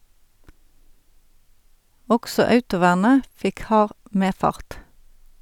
Også autovernet fikk hard medfart.